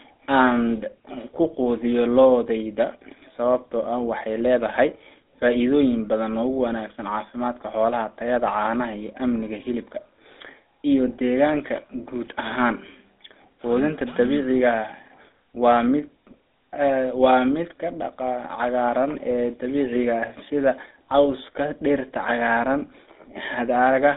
an kuqothiyoh looda sawabtaa oo waxay leedahay faithoyin bathan oo uwanagsan cafimadka xoolaha tayada, canaha iyo amnika iyo helibka iyo deganga kuud ahaan quthintabdabicika aah wa mid cagaran dabecika setha xooska deerka cagaran cadcada